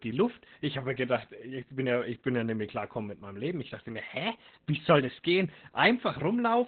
die Luft. Ich habe gedacht, ich bin ja, ich bin ja nämlich klarkommen mit meinem Leben. Ich dachte mir, hä, wie soll das gehen? Einfach rumlaufen